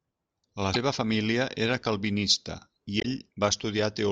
La seva família era calvinista i ell va estudiar